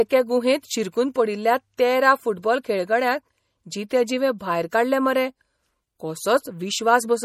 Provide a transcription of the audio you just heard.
एके गुहेंत शिरकून पडिल्ल्या तेरा फुटबॉल खेळगड्यांक जितेजिवे भायर काडले मरे, कसोच विश्वास